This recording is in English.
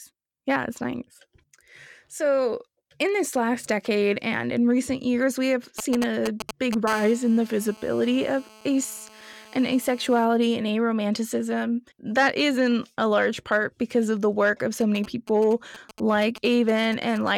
Yeah, it's nice. So, in this last decade and in recent years, we have seen a big rise in the visibility of ace and asexuality and aromanticism. That is in a large part because of the work of so many people like AVEN and like